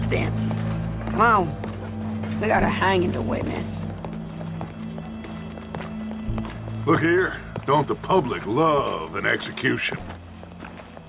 then. Come on. We got a hanging to witness. Look here. Don't the public love an execution?